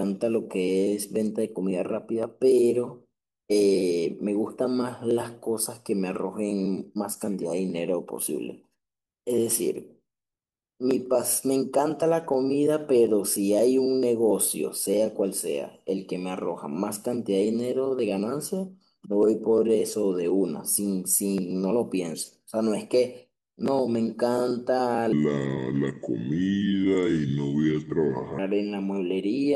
encanta lo que es venta de comida rápida, pero eh, me gustan más las cosas que me arrojen más cantidad de dinero posible. Es decir, mi pas, me encanta la comida, pero si hay un negocio, sea cual sea, el que me arroja más cantidad de dinero de ganancia, me voy por eso de una, sin, sin, no lo pienso. O sea, no es que, no, me encanta la, la comida y no voy a trabajar en la mueblería